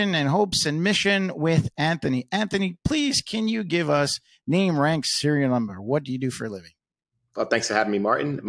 and hopes and mission with Anthony. Anthony, please, can you give us name, rank, serial number? What do you do for a living? Well, thanks for having me, Martin.